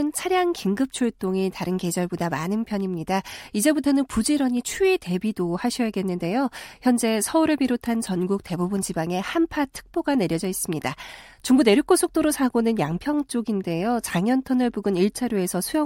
차량 긴급 출동이 다른 계절보다 많은 편입니다. 이제부터는 부지런히 추위 대비도 하셔야겠는데요. 현재 서울을 비롯한 전국 대부분 지방에 한파특보가 내려져 있습니다. 중부 내륙고속도로 사고는 양평 쪽인데요. 장현터널 부근 1차로에서 수영